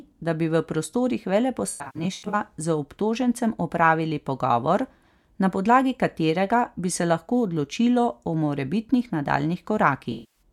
da bi v prostorih veleposlaništva z obtožencem opravili pogovor, na podlagi katerega bi se lahko odločilo o morebitnih nadaljnjih korakih.